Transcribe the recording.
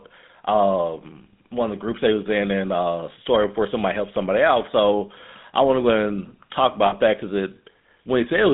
um, one of the groups that he was in and uh, a story where somebody helped somebody out. So I want to go and talk about that because it when he said it,